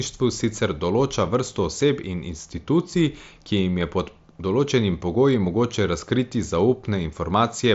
sicer določa vrsto oseb in institucij, ki jim je pod določenimi pogoji mogoče razkriti zaupne informacije